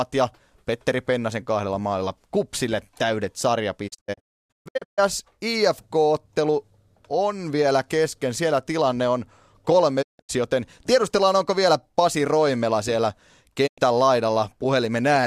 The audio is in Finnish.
ja Petteri Pennasen kahdella maalilla kupsille täydet sarjapisteet. VPS IFK-ottelu on vielä kesken. Siellä tilanne on 3-1, joten tiedustellaan, onko vielä Pasi Roimela siellä kentän laidalla puhelimen